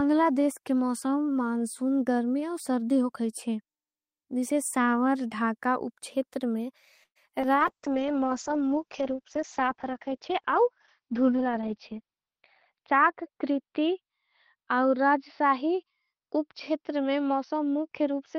बांगला देश के मौसम मानसुन गर्मी और सर्दी हो खैचे। जिसे सावर धाका उपछेतर में रात में मौसम मुख्यरूप। से साफ रखैचे और धूंधला रहैचे चाक कृति और राजसाही। उपछेतर में